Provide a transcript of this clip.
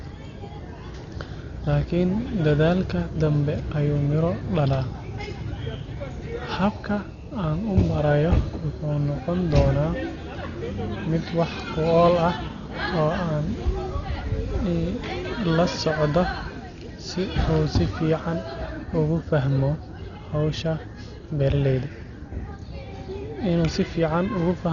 laakiin dadaalka dambe ayuu miro dhalaa. Habka aan u barayo wuxuu noqon doonaa mid wax ku ool ah oo aan la socdo si uu si fiican ugu fahmo hawsha beeraleyda.